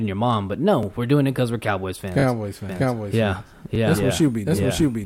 your mom, but no, we're doing it because we're Cowboys fans. Cowboys fans. Yeah. That's yeah. what she'll be doing too.